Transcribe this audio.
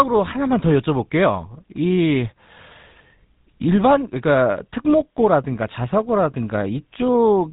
하나만 더 여쭤볼게요. 이 일반 그러니까 특목고라든가 자사고라든가 이쪽이